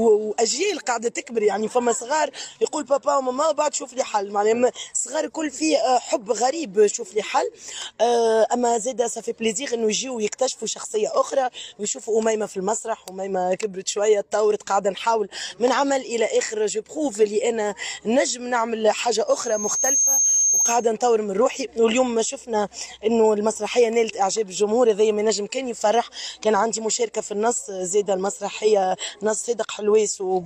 واجيال قاعده تكبر يعني فما صغار يقول بابا وماما وبعد شوف لي حل معناها صغار الكل في آه، حب غريب شوف لي حل آه، اما زاده سام في بليزيغ انه يجيو يكتشفوا شخصيه اخرى ويشوفوا اميمه في المسرح اميمه كبرت شويه تطورت قاعده نحاول من عمل الى اخر جو بروف اللي انا نجم نعمل حل حاجه اخرى مختلفه وقاعده نطور من روحي واليوم ما شفنا انه المسرحيه نالت اعجاب الجمهور هذا ما نجم كان يفرح كان عندي مشاركه في النص زاده المسرحيه نص صادق حلواس